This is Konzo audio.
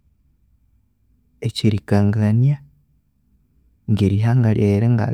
ekyerikangania ngeri hanga ryaghi eryangalhwamo